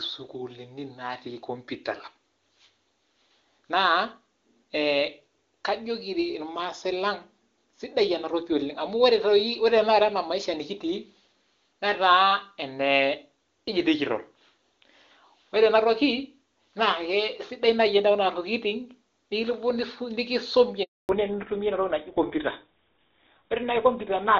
isukuulini natii computer naa kajoki irmaasai lang sidai ena toki oleng amu ore tenakata ena maisha nikitii netaa anedijital, naa ore enatoki, esidai naaji entoki nayawuaki nikisumi eneikoni tenintumia ina toki naji computer ore naaji computer naa